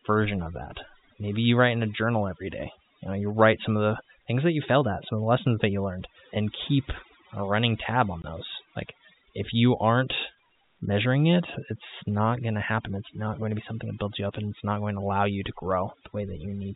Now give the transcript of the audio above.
version of that. Maybe you write in a journal every day. You know, you write some of the things that you failed at, some of the lessons that you learned, and keep a running tab on those. Like if you aren't measuring it, it's not going to happen. It's not going to be something that builds you up and it's not going to allow you to grow the way that you need